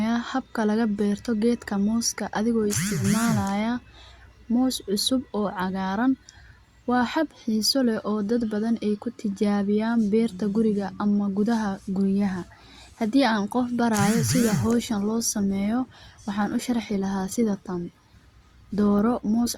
habka lagu beerto geedka mooska adhiga oo isticmalayo moos cusub oo cagaaran waa hab xiisa leh oo dad badan aay kutijabiyan beerta guriga ama gudaha guryaha hadii aan qof baraayo sida howshan loo sameeyo waxaan usharxi lahaa sida tan dooro moos